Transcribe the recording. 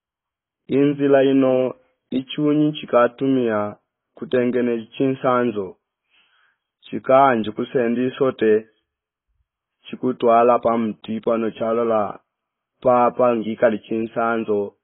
Inzi laino ichuonyi chikatumia kutenge chinsanzo chika njikuse ndisote chiku twala kwa mtipa nochalala pa- pangika lichesanzo